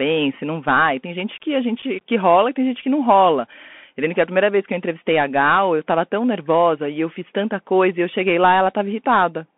bem, se não vai. Tem gente que a gente que rola e tem gente que não rola. Lendo que é a primeira vez que eu entrevistei a Gal, eu tava tão nervosa e eu fiz tanta coisa e eu cheguei lá, ela tava irritada.